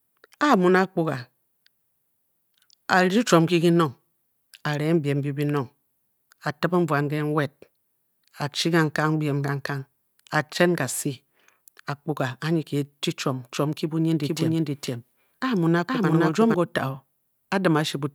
a-a mu ne akpuga a-a rdi chiom nki kinong a-reng biem mbyi binong, a-reng biem mbiyi binong, a-tibing buan ge nwed, a-chà kangkang biem kangkang, a-tcen kasě o-ta o a-dim ashibutu,